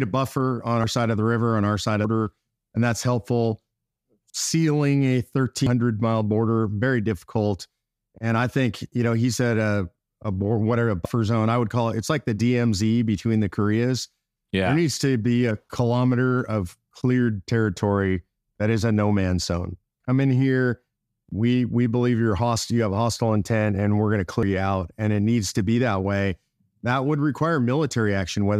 a buffer on our side of the river, on our side of border, and that's helpful. Sealing a 1300 mile border, very difficult. And I think, you know, he said a, a whatever, a buffer zone, I would call it. It's like the DMZ between the Koreas. Yeah. There needs to be a kilometer of cleared territory that is a no man's zone. Come in here. We we believe you're hostile, you have hostile intent, and we're going to clear you out. And it needs to be that way. That would require military action, whether